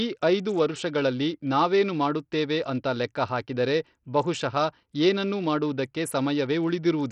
ಐದು ವರುಷಗಳಲ್ಲಿ ನಾವೇನು ಮಾಡುತ್ತೇವೆ ಅಂತ ಲೆಕ್ಕಹಾಕಿದರೆ, ಬಹುಶಃ ಏನನ್ನೂ ಮಾಡುವುದಕ್ಕೆ ಸಮಯವೇ ಉಳಿದಿರುವುದಿಲ್ಲ.